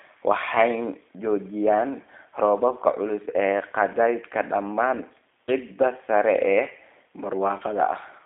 waxayna joojiyaan roobka culus ee qaadaya dhammaan ciidda sare ee barwaaqada ah.